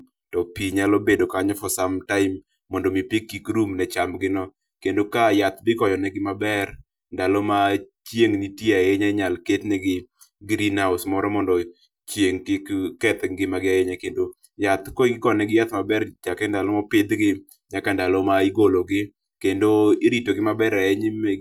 to pi nyalo bedo kanyo for some time mondo mi pi kik rum ne cham go kendo ka yath be igoyo ne gi maber kendo ndalo ma chieng' nitie ahinya be inya ket gi greenhouse moro mondo chieng kik keth ngima gi ahinya kendo yath koro igoyo ne gi ma ber chakre ndalo ma opidh gi nyaka ndalo ma igolo gi kendo irito gi ma ber e